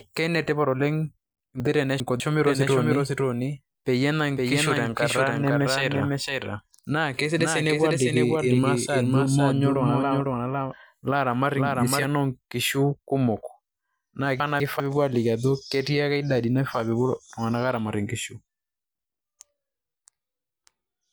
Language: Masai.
kenetipat oleng' inkujit teneshumi too sitoni peyie enya inkishu tenkata nemeshaita. Naa kesidai sii naa enepui aaliki irmaasai ajo moonyo iltung'anak laramat esiana oo nkishu kumok naake ifaa naa peepoi aaliki ajo ketii ake idadi naifaa peepou iltung'anak aramatie inkishu.